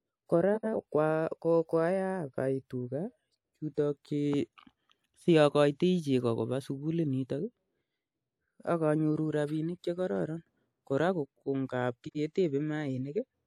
kopaa sukulit nitok